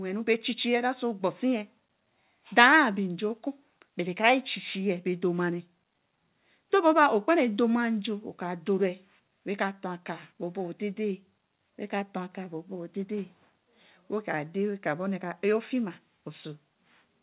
woso se chi chue ye ogbonsi ye daar bie nja kóón bat kere chi chua ba doma re dor bo bee á ó kparan doma jo oka doma njo we káá ton káá baa oba deedei weh kara bóó ne kara á afina sóó